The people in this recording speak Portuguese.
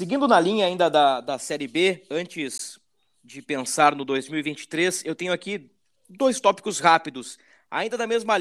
Seguindo na linha ainda da, da Série B, antes de pensar no 2023, eu tenho aqui dois tópicos rápidos, ainda da mesma